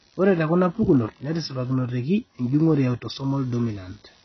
Ore tekuna pukunot netisipakinoteki enjung'ore e autosomal dominant.